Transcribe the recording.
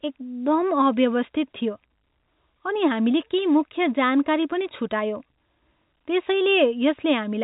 एकदम अव्यवस्थित थियो अनि हामीले केही मुख्य जानकारी पनि छुटायौँ त्यसैले यसले हामीलाई